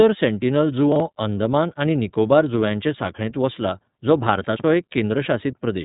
Sentinel जुंवो अंदमान आनी निकोबार जुंव्यांचे सांखळेंत वसला, जो भारताचो एक केंद्रशासीत प्रदेश.